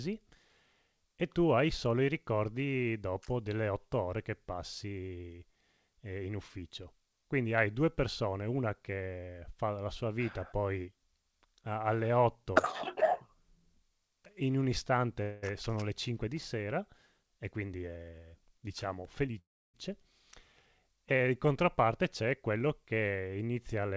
e tu hai solo i ricordi dopo delle otto ore che passi eh, in ufficio. Quindi hai due persone, una che fa la sua vita poi alle 8 in un istante sono le 5 di sera e quindi è, diciamo, felice. E in contraparte c'è quello che inizia alle